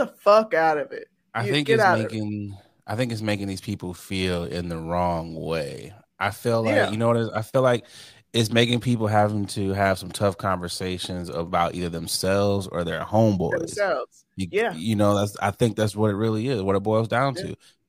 the fuck out of it. I think it's making it. I think it's making these people feel in the wrong way. I feel like yeah. you know what I feel like it's making people having to have some tough conversations about either themselves or their homeboys. Themselves. You, yeah. You know, that's I think that's what it really is, what it boils down yeah. to